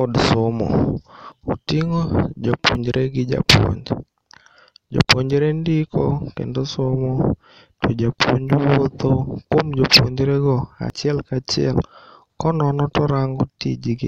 od somo. Oting'o jopuonjre gi japuonj. Jopuonjre ndiko kendo somo to japuonj wuotho kuom jopuonjrego achiel kachiel konono torango tijgi.